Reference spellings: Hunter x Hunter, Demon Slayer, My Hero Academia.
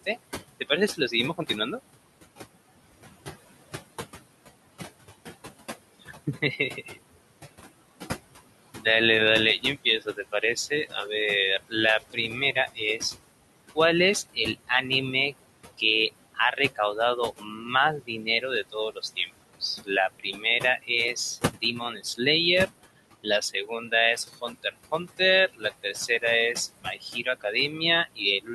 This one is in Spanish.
¿Te parece si lo seguimos continuando? Dale, dale, yo empiezo, ¿te parece? A ver, la primera es, ¿cuál es el anime que ha recaudado más dinero de todos los tiempos? La primera es Demon Slayer, la segunda es Hunter x Hunter, la tercera es My Hero Academia y el último